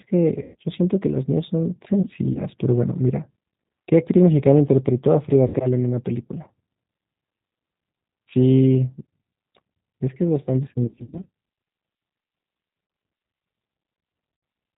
que yo siento que las mías son sencillas, pero bueno, mira. ¿Qué actriz mexicana interpretó a Frida Kahlo en una película? Sí, es que es bastante sencillo.